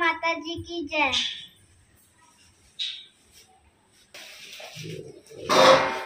माता जी की जय